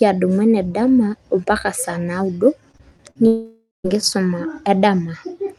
adumu enedama mpaka saa naudo enkisuma edama,